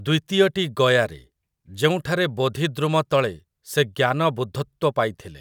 ଦ୍ୱିତୀୟଟି ଗୟାରେ, ଯେଉଁଠାରେ ବୋଧିଦ୍ରୁମ ତଳେ ସେ ଜ୍ଞାନ ବୁଦ୍ଧତ୍ୱ ପାଇଥିଲେ ।